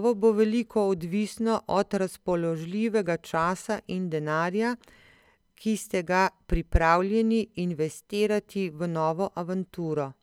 bo veliko odvisno od razpoložljivega časa in denarja, ki ste ga pripravljeni investirati v novo avanturo.